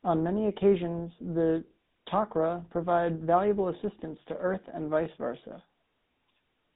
On many occasions, the Tok'ra provide valuable assistance to Earth and vice versa.